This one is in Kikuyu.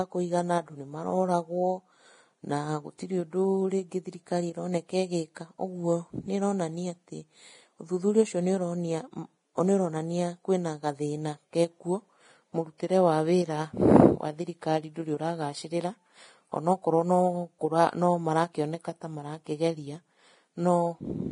kũigana, andũ nĩmaroragwo, na gũtirĩ ũndũ rĩngĩ thirikari ĩroneka ĩgĩka. Ũguo nĩ ĩronania atĩ, ũthuthuria ũcio nĩ ũronania, kwĩna gathĩna, gekwo, mũrutĩre wa wĩra wa thirikari ndũrĩ ũragacĩrĩra, onakorwo no marakioneka tamarakĩgeria, no